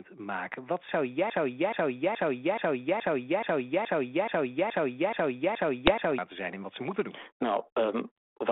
maken? Wat zou jij laten zijn in wat ze moeten doen? Nou, ehm,